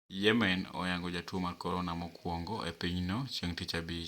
Yemen oyango jatuo mar korona mokuongo e pinyno chieng` tich Abich